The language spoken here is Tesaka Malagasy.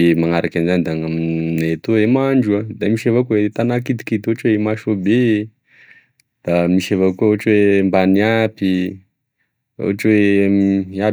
manarake zany da aminay etoa mandr- da misy avao koa e tagna kidikidy ohatry oe Mahasoa be, da misy avao koa ohatry oe Mbaniampy, ohatry oe ino